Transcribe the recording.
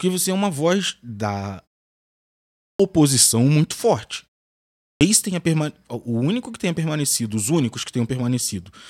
você é uma voz da, oposição muito forte. Talvez tenha permanecido. O único que tenha permanecido, os únicos que tenham permanecido